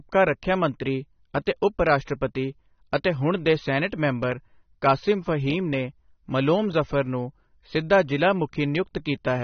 ਸਾਬਕਾ ਰੱਖਿਆ ਮੰਤਰੀ ਅਤੇ ਉਪ ਰਾਸ਼ਟਰਪਤੀ ਅਤੇ ਹੁਣ ਦੇ ਸੈਨੇਟ ਮੈਂਬਰ ਕਾਸਿਮ ਫਹੀਮ ਨੇ ਮਲੋਮ ਜ਼ਫ਼ਰ ਨੂੰ ਸਿੱਧਾ ਜ਼ਿਲ੍ਹਾ ਮੁਖੀ ਨਿਯੁਕਤ ਕੀਤਾ